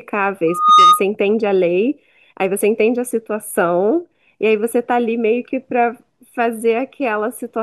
justificáveis, porque você entende a lei, aí você entende a situação, e aí você tá ali meio que pra fazer aquela